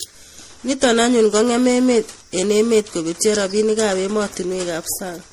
Nito anyun kongem emet eng emet kobetyo robinikab emotinwekab sang